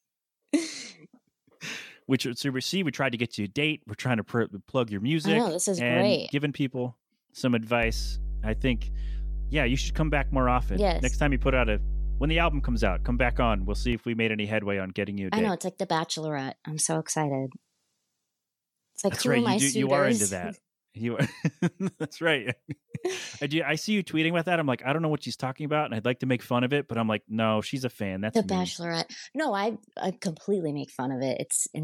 which we Super we tried to get you a date. We're trying to pr- plug your music. Oh, this is great. Giving people some advice. I think, yeah, you should come back more often. Yes. Next time you put out a, when the album comes out, come back on. We'll see if we made any headway on getting you a date. I know. It's like The Bachelorette. I'm so excited. It's like, That's who right. am you, I do, suitors? you are into that. He That's right. I do I see you tweeting about that. I'm like, I don't know what she's talking about and I'd like to make fun of it, but I'm like, no, she's a fan. That's The me. Bachelorette. No, I I completely make fun of it. It's